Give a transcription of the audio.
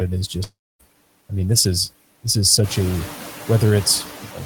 is just I mean, this is this is such a whether it's you know